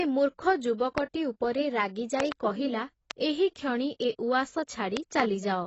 ମୂର୍ଖ ଯୁବକଟି ଉପରେ ରାଗିଯାଇ କହିଲା, ଏହିକ୍ଷଣି ଏ ଉଆସ ଛାଡ଼ି ଚାଲିଯାଅ।